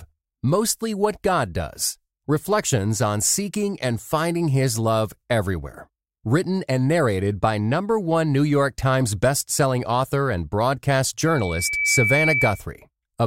Mostly What God Does Reflections on Seeking and Finding His Love Everywhere. Written and narrated by number one New York Times bestselling author and broadcast journalist Savannah Guthrie.